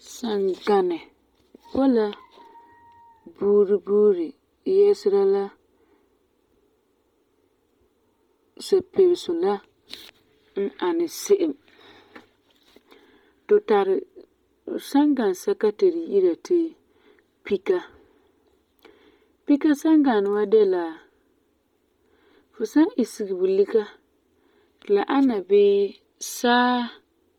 Sanganɛ boi la buuri buuri yɛsera la sapebesum la n ani se'em. Tu tari sanganɛ se'em ti tu wi'ira yeti pika. Pika sanganɛ wa de la fu san isege bulika ti la ana bii saa